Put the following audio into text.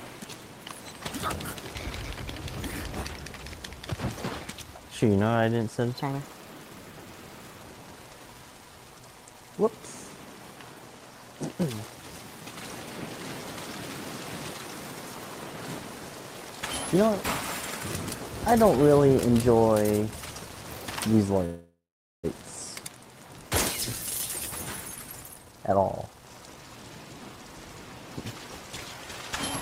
Sure, you know I didn't set a timer. Whoops. you know what? I don't really enjoy these lights. At all.